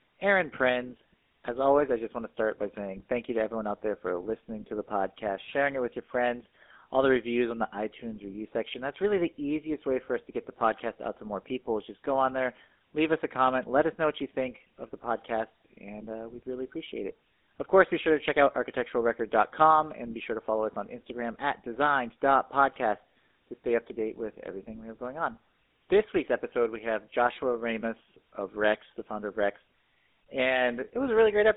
Aaron Prinz. As always, I just want to start by saying thank you to everyone out there for listening to the podcast, sharing it with your friends, all the reviews on the iTunes review section. That's really the easiest way for us to get the podcast out to more people is just go on there, leave us a comment, let us know what you think of the podcast, and uh, we'd really appreciate it. Of course, be sure to check out architecturalrecord.com and be sure to follow us on Instagram at designed.podcast to stay up to date with everything we have going on. This week's episode, we have Joshua Ramus of Rex, the founder of Rex, and it was a really great